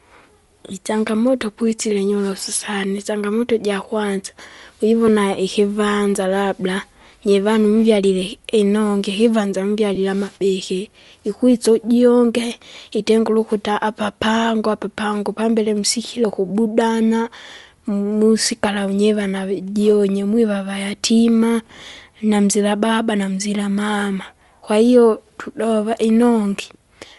Ichangamoto kwisile inyorosu sana, isangamoto jakwanza, wivona ikivanza labda, nyivanu muvyalile inongi ikivanza muvyalile amabiki, ikwisa ujunge, itengure ukuta apa pangu apa pangu, pambele msikire ukubudana, mu- musikala vunyiwa nave jionyo, mwiva vayatima. Namzira baba namzira mama. Kwahiyo tudova inongi,